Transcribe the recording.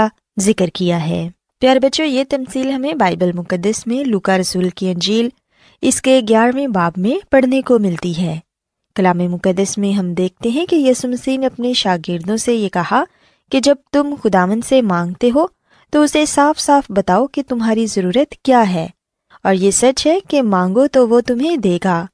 ذکر کیا ہے پیار بچوں یہ تمصیل ہمیں بائبل مقدس میں لکا رسول کی انجیل اس کے گیارہویں باب میں پڑھنے کو ملتی ہے کلام مقدس میں ہم دیکھتے ہیں کہ یسمسی نے اپنے شاگردوں سے یہ کہا کہ جب تم خداون سے مانگتے ہو تو اسے صاف صاف بتاؤ کہ تمہاری ضرورت کیا ہے اور یہ سچ ہے کہ مانگو تو وہ تمہیں دے گا